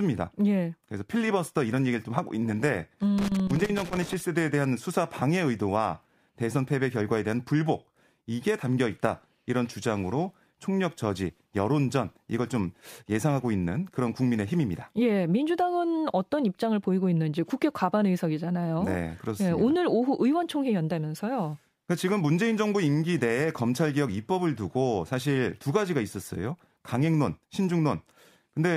없습니다. 예. 그래서 필리버스터 이런 얘기를 좀 하고 있는데 음. 문재인 정권의 실세대에 대한 수사 방해 의도와 대선 패배 결과에 대한 불복 이게 담겨 있다 이런 주장으로 총력 저지, 여론전 이걸 좀 예상하고 있는 그런 국민의 힘입니다. 예, 민주당은 어떤 입장을 보이고 있는지 국회 과반 의석이잖아요. 네, 예, 그렇습니다. 예, 오늘 오후 의원총회 연다면서요. 그러니까 지금 문재인 정부 임기 내에 검찰개혁 입법을 두고 사실 두 가지가 있었어요. 강행론, 신중론. 근데